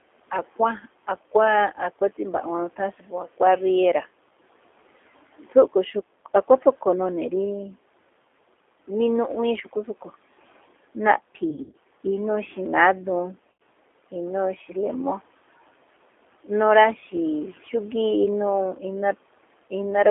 a̱kuáan, a̱kuáan, a̱kuáan tsí mba̱ꞌu̱u̱n a̱kuáan arriérra̱, a̱kuáan tsúꞌkhue̱n none̱ rí minuꞌwiin xu̱kú tsúꞌkhue̱n, naꞌphi̱i̱ inúu ixe̱ náduun, inúu ixe̱ lemó, nuraxi̱i̱ xúgíí inúu iná, iná